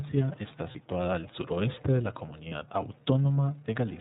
está situada al suroeste de la comunidad autónoma de Galicia.